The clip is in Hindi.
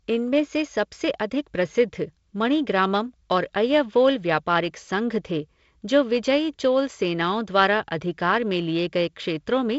इनमें से सबसे अधिक प्रसिद्ध मणिग्रामम् और अय्यवोल व्यापारिक संघ थे जो विजयी चोल सेनाओं द्वारा अधिकार में लिए गए क्षेत्रों में